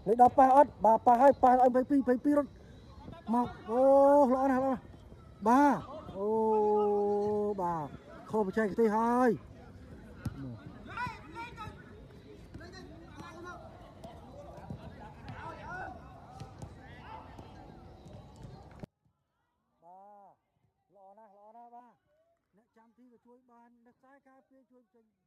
ទលេខ10ប៉ះអត់បាទប៉ះហើយប៉ះឲ្យ22 22រត់មកអូល្អណាស់ល្អណាស់បាទអូបាទខោបច្ចេកទេសហើយបាទល្អណាស់ល្អណាស់បាទអ្នកចាំទីក៏ជួយ បានអ្នកខ្សែការពារជួយចេញ